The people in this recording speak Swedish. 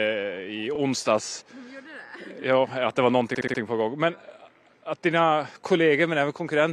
eh, i onsdags. Ja, att det var någonting på gång. Men att dina kollegor men även